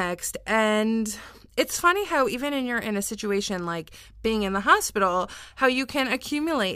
next. And it's funny how even in you're in a situation like being in the hospital, how you can accumulate